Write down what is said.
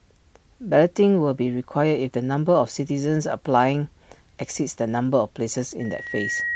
balloting will be required if the number of citizens applying exceeds the number of places in that phase